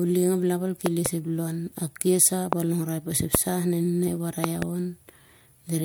buling, a kes sah ap a longrai pas ep sah e nana i warai iau on dira